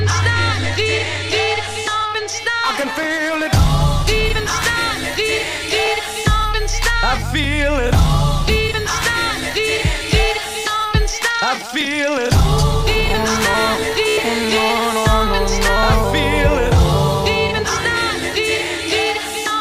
inside, deep, deep, up I can feel it. Deep inside, deep, deep, up I feel it. Deep inside, deep, deep, up I feel it. Deep inside, deep, deep, I feel it. Deep inside, deep, deep,